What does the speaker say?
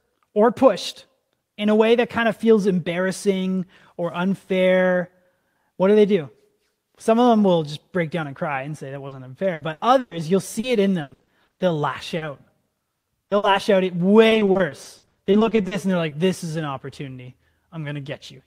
or pushed in a way that kind of feels embarrassing or unfair, what do they do? Some of them will just break down and cry and say that wasn't unfair, but others, you'll see it in them they'll lash out. They'll lash out way worse. They look at this and they're like, this is an opportunity. I'm going to get you.